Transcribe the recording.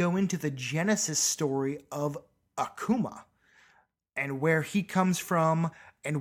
go into the genesis story of Akuma and where he comes from and